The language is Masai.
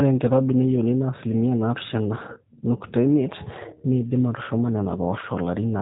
enkirobi neyieuni naa 7.5% niindim atushuma nena poosho ilarin